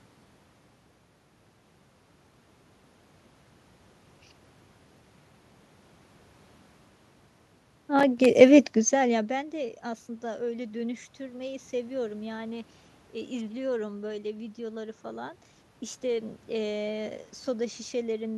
Ha, ge- Evet güzel ya ben de aslında öyle dönüştürmeyi seviyorum yani e, izliyorum böyle videoları falan işte e, soda şişelerinden